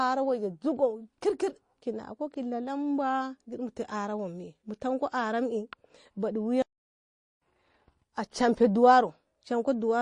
ara ye zigom kirkir ko ki lalambo mu teka arai em buɗi wuyam a shamfe duwaro duwaro